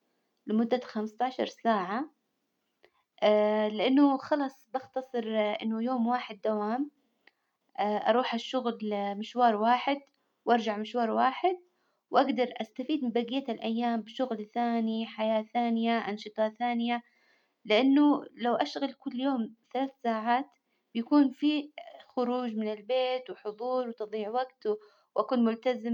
لمدة خمسطعشر ساعة لإنه خلاص بختصر إنه يوم واحد دوام أروح الشغل لمشوار واحد وأرجع مشوار واحد، وأجدر أستفيد من بجية الأيام بشغل ثاني، حياة ثانية، أنشطة ثانية، لإنه لو أشتغل كل يوم ثلاث ساعات بيكون فيه خروج من البيت وحظور وتضييع وجت، وأكون ملتزمة